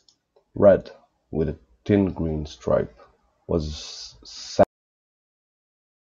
Red, with a thin green stripe, was the Sedleigh